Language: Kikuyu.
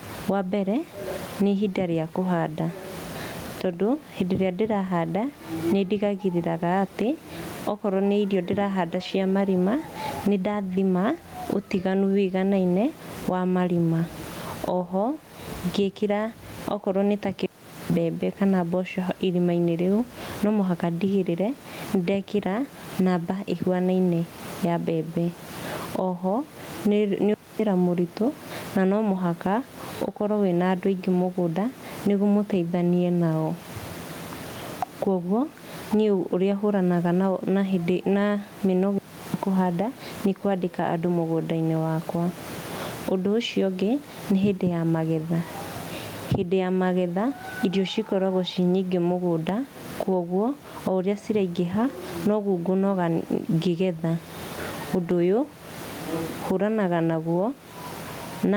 Wambere nĩ ihinda rĩa kũhanda, tondũ hĩndĩ ĩrĩa ndĩrahanda nĩndigagĩrĩraga atĩ akorwo nĩ irio ndĩrahanda cia marima nĩndathima ũtiganu wũiganaine wa marima. O ho ngĩkĩra akorwo nĩ kĩndũ mbembe kana mboco irima-inĩ rĩu no mũhaka ndigĩrĩre nĩndekĩra namba ĩhuanaine ya mbembe. O ho nĩ wĩra mũritũ na no mũhaka ũkorwo wĩna andũ aingĩ mũgũnda nĩguo mũteithanie nao. Koguo ũrĩa niĩ hũranaga na mĩnoga kũhanda nĩkwandĩka andũ mũgũnda-inĩ wakwa. Ũndũ ũcio ũngĩ nĩ hĩndĩ ya magetha, hĩndĩ ya magetha irio cikoragwo ci nyingĩ mũgũnda, koguo o ũrĩa ciraingĩha noguo ngũnoga ngĩgetha. Ũndũ ũyũ hũranaga naguo